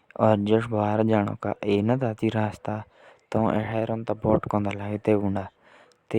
था।